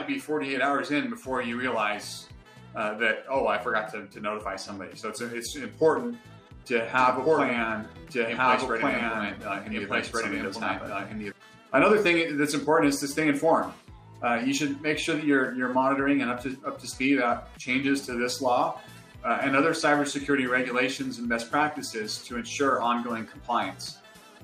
be 48 hours in before you realize uh, that, oh, I forgot to, to notify somebody. So it's, it's important to have a plan in place ready to implement uh, in the event that something does happen. Another thing that's important is to stay informed. Uh, you should make sure that you're, you're monitoring and up to, up to speed about changes to this law uh, and other cybersecurity regulations and best practices to ensure ongoing compliance.